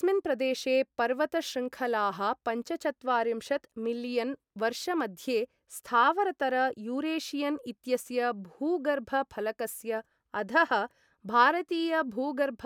अस्मिन् प्रदेशे पर्वत शृङ्खलाः पञ्चचत्वारिंशत् मिलियन् वर्षमध्ये स्थावरतर यूरेशियन् इत्यस्य भूगर्भफलकस्य अधः भारतीय